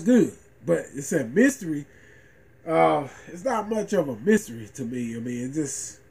good, but it's a mystery. Uh, it's not much of a mystery to me. I mean, it just